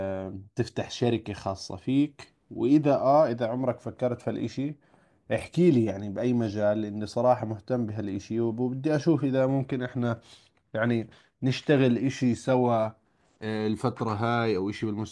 تفتح شركة خاصة فيك وإذا آه إذا عمرك فكرت في هالإشي احكي لي يعني بأي مجال لأني صراحة مهتم بهالإشي وبدي أشوف إذا ممكن إحنا يعني نشتغل إشي سوا آه، الفترة هاي أو إشي